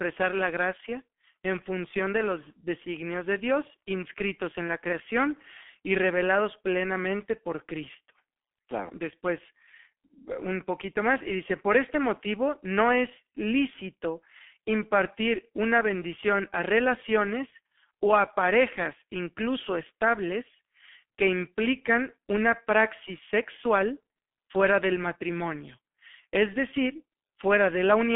expresar la gracia en función de los designios de Dios inscritos en la creación y revelados plenamente por Cristo. Claro. Después, un poquito más, y dice, por este motivo no es lícito impartir una bendición a relaciones o a parejas incluso estables que implican una praxis sexual fuera del matrimonio, es decir, fuera de la unión